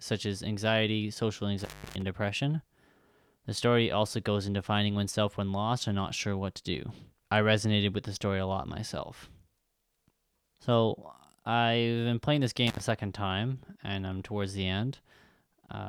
such as anxiety, social depression. The story also goes into finding oneself when lost or not sure what to do. I resonated with the story a lot myself. So I've been playing this game second time, and I'm towards the end uh,